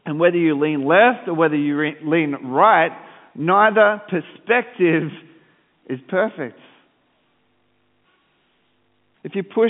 And whether you lean left or whether you re- lean right, neither perspective is perfect. If you push